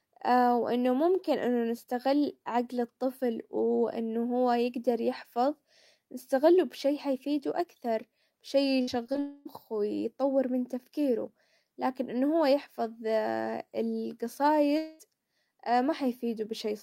وانه ممكن انه نستغل عقل الطفل، وانه هو يقدر يحفظ نستغله بشي حيفيد اكثر، شي يشغل مخه، يطور من تفكيره، لكن انه هو يحفظ القصايد ما حيفيده بشيء